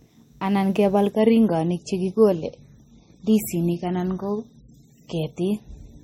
anan kebal keringonik chekigole ndisinik anan ko ketik.